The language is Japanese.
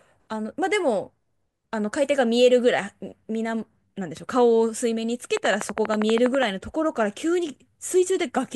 あの、まあ、でも、あの海底が見えるぐらい、みな、なんでしょう、顔を水面につけたらそこが見えるぐらいのところから急に水中で崖